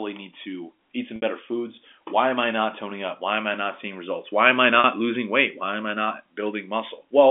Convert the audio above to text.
need to eat some better foods. Why am I not toning up? Why am I not seeing results? Why am I not losing weight? Why am I not building muscle? Well,